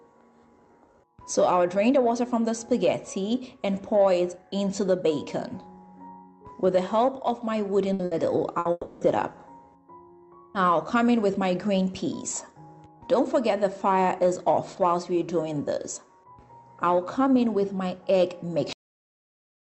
So I'll drain the water from the spaghetti and pour it into the bacon. With the help of my wooden ladle, I'll it up. Now come in with my green peas. Don't forget the fire is off whilst we're doing this. I'll come in with my egg mixture.